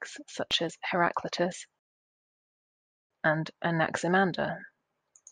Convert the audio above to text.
such as Heraclitus and Anaximander.